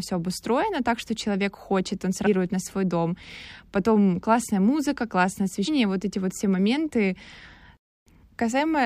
все обустроено так, что человек хочет, он сразу визуализирует на свой дом. Потом классная музыка, классное освещение, вот эти вот все моменты. Касаемо